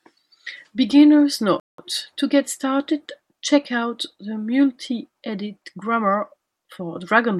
Beginner's note: to get started, check out the multiedit grammar for